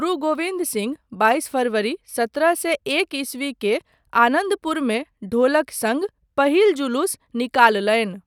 गुरु गोबिन्द सिंह बाइस फरवरी, सत्रह सए एक ईस्वी के आनन्दपुरमे ढोलक सङ्ग पहिल जुलूस निकाललनि।